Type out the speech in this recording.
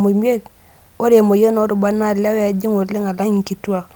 o miet, ore emoyian oorubat naa lewa ejing' oleng' alang' nkituak.